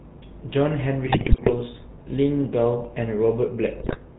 John Henry Duclos Lin Gao and Robert Black